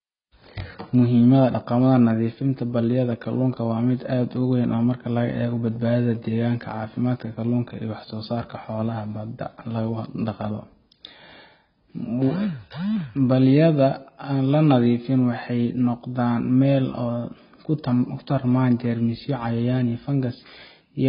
Muhiimadda dhaqamada nadiifinta balliyada kalluunka waa mid aad u weyn marka la eego badbaadada deegaanka, caafimaadka kalluunka, iyo waxsoosaarka xoolaha badda lagu dhaqdo. Balliyada aan la nadiifin waxay noqdaan meel ay ku tarmaan jeermisyo, cayayaan, fangas iyo